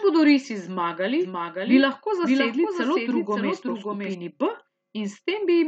bodo risi zmagali, bi lahko zasedli celo drugo mesto v skupini B in s tem bi